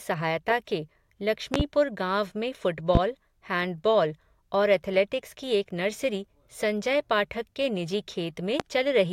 सहायता के लक्ष्मीपुर गांव में फ़ुटबॉल, हैंडबॉल, और एथलेटिक्स की एक नर्सरी, संजय पाठक के निजी खेत में चल रही